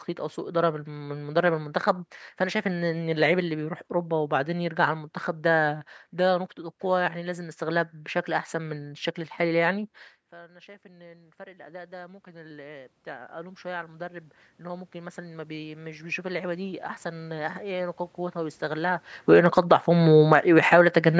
تخطيط او سوء اداره من من مدرب المنتخب فانا شايف ان ان اللعيب اللي بيروح اوروبا وبعدين يرجع على المنتخب ده ده نقطه قوه يعني لازم نستغلها بشكل احسن من الشكل الحالي يعني فانا شايف ان إن فرق الاداء ده ممكن ال- بتاع الوم شويه على المدرب ان هو ممكن مثلا ما بي مش بيشوف اللعيبه دي احسن ايه نقاط قوتها ويستغلها وايه نقاط ضعفهم وما- ويحاول يتجنبها